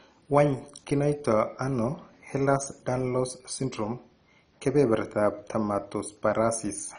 Wany kinaitano Ehlers danlos syndrome, kebebrtab dermatosparaxis?